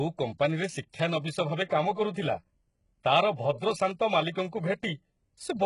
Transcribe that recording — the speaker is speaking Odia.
ଯୋଉ କମ୍ପାନୀରେ ଶିକ୍ଷାନବିଶ ଭାବେ କାମ କରୁଥିଲା, ତା'ର ଭଦ୍ରଶାନ୍ତ ମାଲିକଙ୍କୁ ଭେଟି ସେ